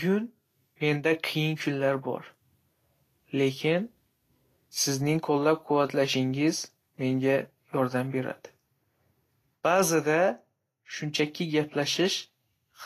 bugun menda qiyin kunlar bor. Lekin sizning qo'llab-quvvatlashingiz menga yordam beradi. Ba'zida shunchaki gaplashish